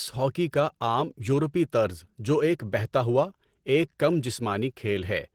hockey کا عام یورپی طرز جو ایک بہتا ہوا، ایک کم جسمانی کھیل ہے،